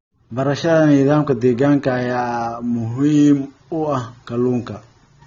Barashada nidaamka deegaanka ayaa muhiim u ah kalluunka.